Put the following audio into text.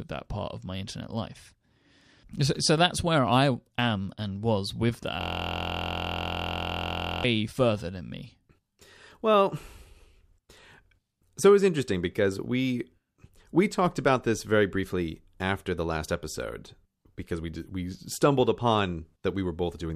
with that part of my internet life. So, so that's where I am and was with that. way further than me. Well, so it was interesting because we we talked about this very briefly after the last episode because we we stumbled upon that we were both doing